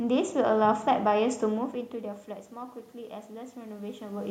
this will allow flat buyers to move into their flats more quickly as less renovation work